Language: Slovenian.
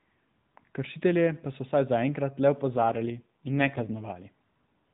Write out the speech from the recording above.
Kršitelje pa so vsaj zaenkrat le opozarjali in ne kaznovali.